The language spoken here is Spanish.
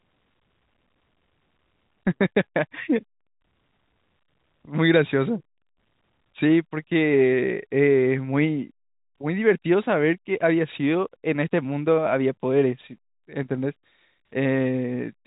muy graciosa. Sí, porque eh, es muy, muy divertido saber que había sido en este mundo, había poderes, ¿sí? ¿entendés? Eh,